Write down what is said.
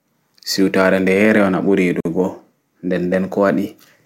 Siutaare nɗeyere on aɓuri yiɗugo nɗen nɗen kowaɗi